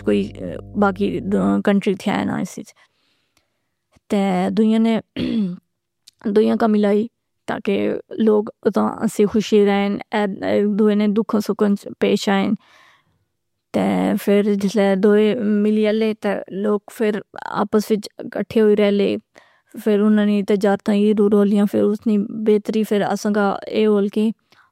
کوئی باقی کنٹریی تھیا نہ اسی اچ، تہ دنیا نے دویاں کا ملائی تاکہ لوگ اتھاں ہسی خوشی رہین، دنیا نے دکھاں سکھاں اچ پیش آئین، تہ فر جسلے دوۓ ملی الے تہ لوگ فر آپس اچ گٹھے ہوئ رہ لے، فر اناں نی تجارتاں ای رو رولیاں فراس نی بہتری فر آساں کا، اے والکے